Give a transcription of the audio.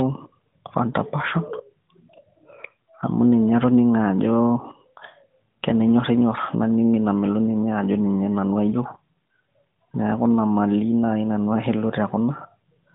fanta passion amu ninye atoning'o ajo kenyorrinyorr naning ina meloni enye ajo ninye nanu ayieu neeku ina maliy naaji nanu ashilu tekuna